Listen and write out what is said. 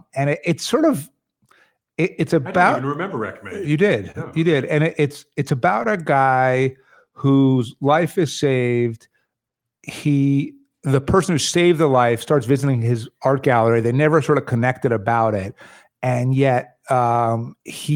and it, it's sort of it, it's about. I even remember recommending. You did. No. You did, and it, it's it's about a guy whose life is saved. He the person who saved the life starts visiting his art gallery. They never sort of connected about it, and yet um,